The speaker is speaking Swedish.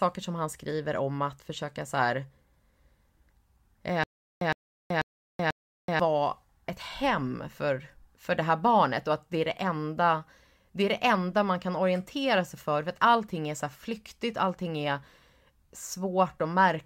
saker som han skriver om att försöka så här... Eh, vara ett hem för, för det här barnet och att det är det enda det är det enda man kan orientera sig för. För att allting är så här flyktigt, allting är svårt och märkligt.